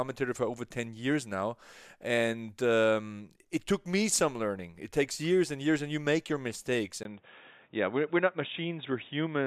commentator for over 10 years now, and um, it took me some learning. It takes years and years, and you make your mistakes. And yeah, we're, we're not machines, we're humans.